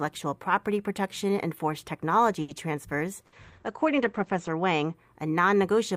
intellectual property protection and forced technology transfers, according to Professor Wang, a non negotiable